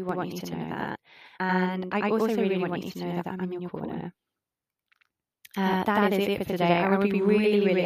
want you to know that. And I also really want you to know that I'm in your corner. Uh, that is it for today. I would be really, really